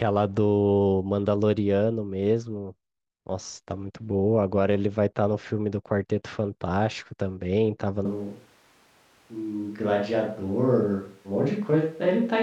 Aquela do Mandaloriano mesmo. Nossa, tá muito boa. Agora ele vai estar no filme do Quarteto Fantástico também. Tava no em Gladiador, um monte de coisa. Ele tá